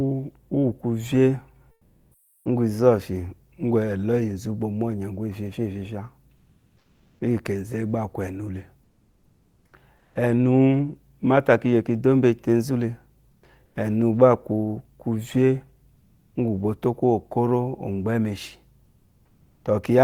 úwù kwuvyé íyì izɔ̂fyì úmbà ɛ̀lɔ́yì nzú gbà ɔ mwú ɔ̀nyɛ̀ mbá ɛfyɛfyá ɛfyɛfyá, úwù kènzé gbá à kwu ɛnu le. Ɛnu, mátà kì yì ki dù mbà ete nzú le, ɛnu gbá a kwu ivyé íyì gbà o tó kwuwô kóró o mgbɛ́ mu eshí. Tɔ̀ kyiya